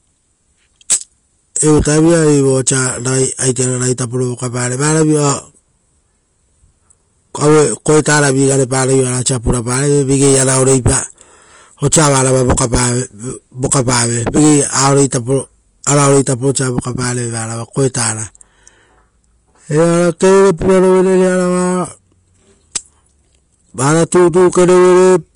ari evoa osa ragai aitearo ragaitapo vokapareve, uva varavio koetara garepa-ravi oara osia purapareve vegei araoreipa oarava osia vokapave ra vegei araoreitapo, osa vokapareve varava koetara. Vara purarevere, vara tutukerevere